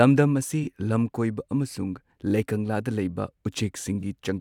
ꯂꯝꯗꯝ ꯑꯁꯤ ꯂꯝꯀꯣꯏꯕ ꯑꯃꯁꯨꯡ ꯂꯩꯀꯪꯂꯥꯗ ꯂꯩꯕ ꯎꯆꯦꯛꯁꯤꯡꯒꯤ